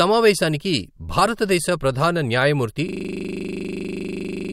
సమావేశానికి భారతదేశ ప్రధాన న్యాయమూర్తి